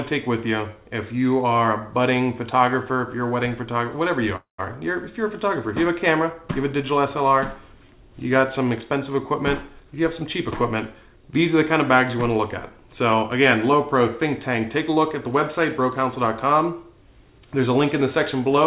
to take with you if you are a budding photographer, if you're a wedding photographer, whatever you are. You're, if you're a photographer, if you have a camera, you have a digital SLR, you got some expensive equipment, you have some cheap equipment, these are the kind of bags you want to look at. So again, LowePro Think Tank. Take a look at the website, brocouncil.com. There's a link in the section below